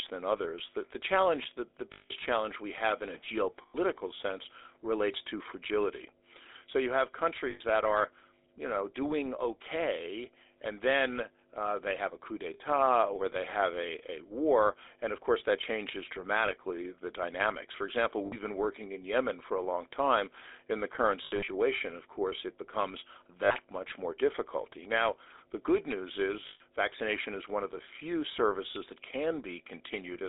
than others. The, the challenge, the, the biggest challenge we have in a geopolitical sense relates to fragility. So, you have countries that are, you know, doing okay, and then uh, they have a coup d'etat or they have a, a war. And of course, that changes dramatically the dynamics. For example, we've been working in Yemen for a long time. In the current situation, of course, it becomes that much more difficulty. Now, the good news is vaccination is one of the few services that can be continued in